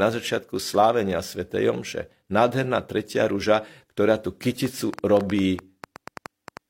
na začiatku slávenia Sv. Jomše. Nádherná tretia rúža, ktorá tú kyticu robí